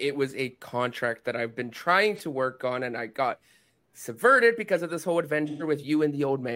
it was a contract that I've been trying to work on and I got subverted because of this whole adventure with you and the old